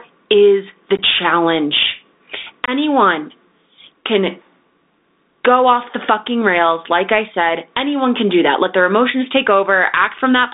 is the challenge anyone can go off the fucking rails. Like I said, anyone can do that. Let their emotions take over, act from that